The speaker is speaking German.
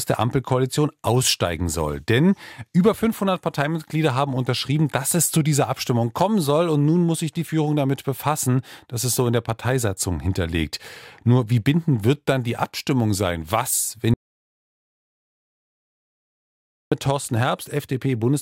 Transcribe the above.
der Ampelkoalition aussteigen soll, denn über 500 Parteimitglieder haben unterschrieben, dass es zu dieser Abstimmung kommen soll und nun muss sich die Führung damit befassen, dass es so in der Parteisatzung hinterlegt. Nur wie bindend wird dann die Abstimmung sein? Was, wenn mit Thorsten Herbst,